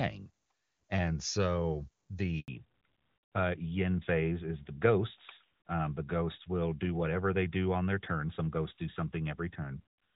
yang. And so the uh, yin phase is the ghosts. Um, the ghosts will do whatever they do on their turn. Some ghosts do something every turn.